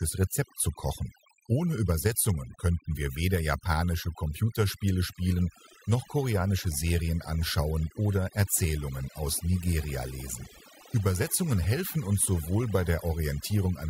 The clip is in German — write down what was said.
Rezept zu kochen. Ohne Übersetzungen könnten wir weder japanische Computerspiele spielen, noch koreanische Serien anschauen oder Erzählungen aus Nigeria lesen. Übersetzungen helfen uns sowohl bei der Orientierung an